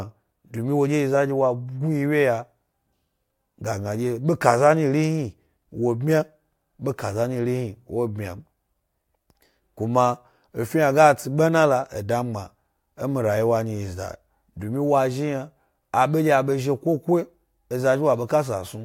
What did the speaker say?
Domi wodye za nɗye wag u yi wye ya ga gnadye be kaza nyiri hni wo bmya be kaza hni wanbmya m. kuma sfe hna ga tsi be m. la? E da mi gbma e mi rayiwa nyi is that, domi wa zhi yna obe ndye abe zhiokoko eza zhi wa bekasa snu